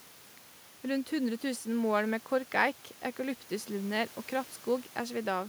Rundt 100.000 mål med korkeik, eukalyptuslunder og krattskog er svidd